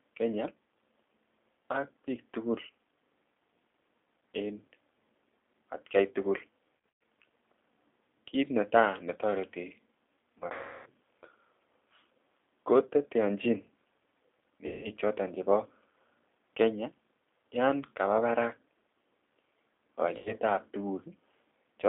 Kenya ak biik tugul en atkai tugul. Kit netaa netoreti mornani ko teteochin mengiik choton chebo Kenya yan kabaa Barak olyetab tuguk